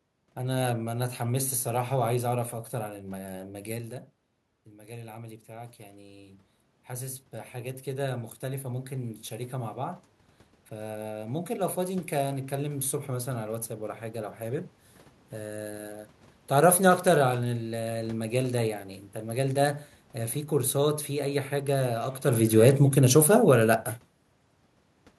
انا ما انا اتحمست الصراحه وعايز اعرف اكتر عن الم- المجال ده المجال العملي بتاعك يعني حاسس بحاجات كده مختلفه ممكن نشاركها مع بعض فممكن لو فاضي نك- نتكلم الصبح مثلا على الواتساب ولا حاجه لو حابب آه، تعرفني اكتر عن ال- المجال ده يعني انت المجال ده آه، فيه كورسات فيه اي حاجه اكتر فيديوهات ممكن اشوفها ولا لا